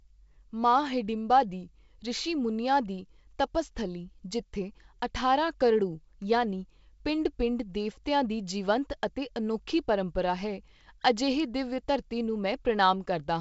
ਮਾਂ ਹਿਡੰਬਾ ਦੀ, ਰਿਸ਼ੀ ਮੁਨੀਆਂ ਦੀ ਤਪਸਥਲੀ ਜਿੱਥੇ ਅਠਾਰਾਂ ਕਰੜੂ ਯਾਨੀ ਪਿੰਡ ਪਿੰਡ ਦੇਵਤਿਆਂ ਦੀ ਜੀਵੰਤ ਅਤੇ ਅਨੌਖੀ ਪਰੰਪਰਾ ਹੈ, ਅਜਿਹੀ ਦਿਵਯ ਧਰਤੀ ਨੂੰ ਮੈਂ ਪ੍ਰਨਾਮ ਕਰਦਾ